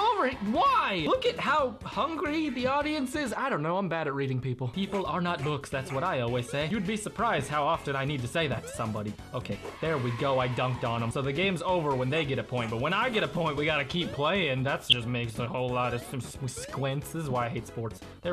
over here! Why? Look at how hungry the audience is. I don't know, I'm bad at reading people. People are not books, that's what I always say. You'd be surprised how often I need to say that to somebody. Okay, there we go, I dunked on them. So the game's over when they get a point, but when I get a point, we gotta keep playing. That just makes a whole lot of squints. This is why I hate sports. There